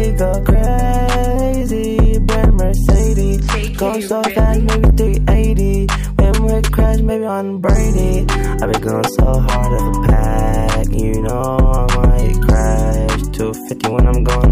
go crazy, brand Mercedes Go so fast, maybe 380 When we crash, maybe on Brady I be going so hard as a pack You know I might crash 250 when I'm going